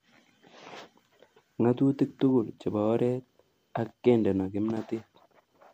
Ng'atutiik tugul chebo oret ak kendeno kimnatet.